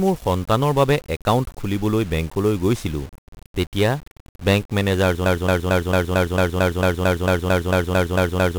মোৰ সন্তানৰ বাবে একাউণ্ট খুলিবলৈ বেংকলৈ গৈছিলো তেতিয়া বেংক মেনেজাৰজনে